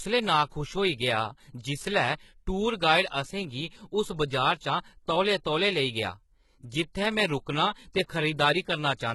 उसलै नाखुश होई गेआ जिसलै टूर गाइड असें गी उस बजारै चा तौले-तौले लेई गेआ जित्थैं में रुकना ते खरीदारी करना